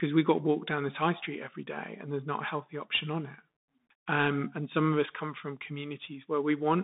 because we got walked down this high street every day and there's not a healthy option on it. Um, and some of us come from communities where we want,